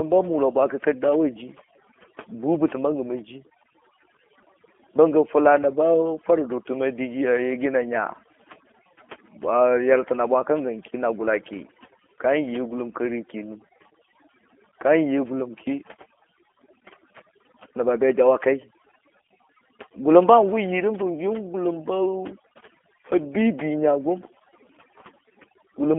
gʊlləm a mura bwa ki kə dawa jii. bʊʊ bətəm ba gəm a jii, bəngə fʊla məb bə farə dutəm a dəggi a yigi a nya a yortəng na bwa kang gən ki na gʊla ki ka yiyo gʊllum ka rii kɨlən, ka yiye gʊlləm ki nəb ba be saʊ wa kai, gʊlləm bə hangʊ bə yiyerəm gʊlləm bu bii bii nyagʊm gʊlləm